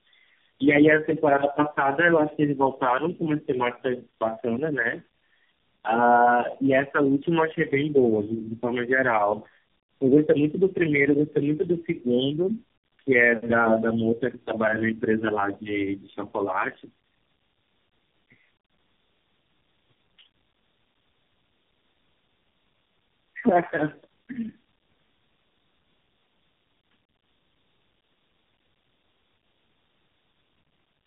E aí a temporada passada eu acho que eles voltaram com umas temáticas bacanas, né? ah e essa última eu achei bem boa, de, de forma geral. Eu gostei muito do primeiro, eu gostei muito do segundo, que é da, da moça que trabalha na empresa lá de, de chocolate.